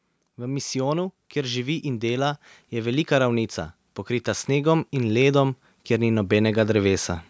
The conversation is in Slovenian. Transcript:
V misijonu, kjer živi in dela, je velika ravnica, pokrita s snegom in ledom, kjer ni nobenega drevesa.